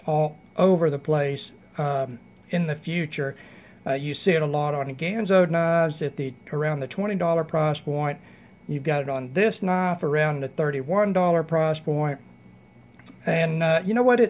all over the place um, in the future. Uh, you see it a lot on the Ganzo knives at the around the $20 price point. You've got it on this knife around the $31 price point. And uh, you know what?